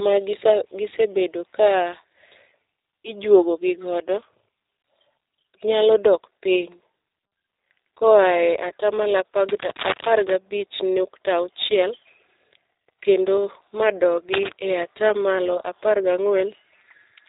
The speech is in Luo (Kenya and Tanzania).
ma gisa gise bedo ka ijuogo gi godo, nyalo dok piny. Koae ata malo apar gabich nukta auchiel, kendo ma dogi e ata malo apar gang'wen